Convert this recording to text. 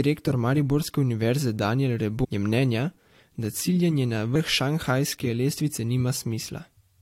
rektor mariborske univerze Danijel Rebolj je mnenja, da ciljanje na vrh šanghajske lestvice nima smisla.